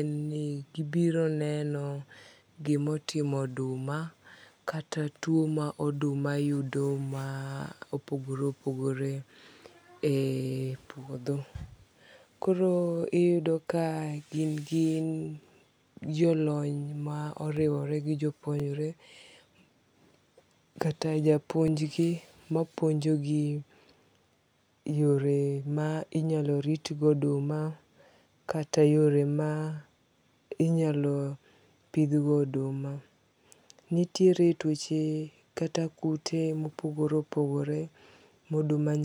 en ni gibiro neno gimotimo oduma kata tuo ma oduma yudo ma opogore opogore e puodho. Koro iyudo ka gin jolony ma oriwore gi jopuonjre kata japuonj gi mapuonjo gi yore ma inyalo rit go oduma kata yore ma inyalo pidh go oduma. Nitiere tuoche kata kute mopogore opogore ma oduma